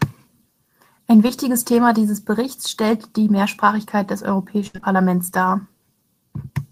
Ein wichtiges Thema dieses Berichts stellt die Mehrsprachigkeit des Europäischen Parlaments dar.